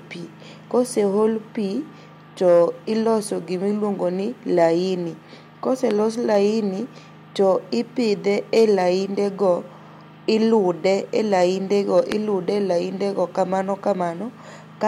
pii. Koseol pii to iloso gimiluongoni laini. Koselos laini to ipidhe e laindego, ilude e laindego kamano kamano